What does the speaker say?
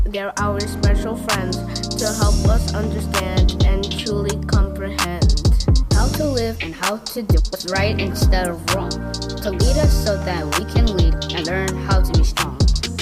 they're our special friends to help us understand and truly comprehend how to live and how to do what's right instead of wrong, to lead us so that we can lead and learn how to be strong.